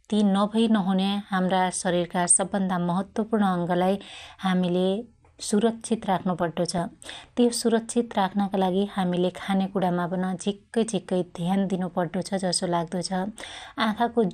ति नभइ नहुन्या हाम्रा शरिरका सबभन्दा महत्वपुर्ण अंगलाई हामिले सुरक्षीत राख्नु पड्डो छ । ति सुरक्षीत राख्नका लागि हामिले खान्याकुणामा पन झिक्कै झीक्कै ध्यान दिनु पड्डो छ जसो मुलाई लाग्दो छ । आँखाको